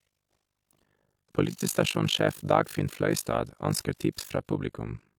Politistasjonssjef Dagfinn Fløystad ønsker tips fra publikum.